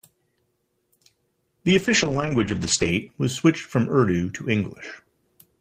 The official language of the state was switched from Urdu to English.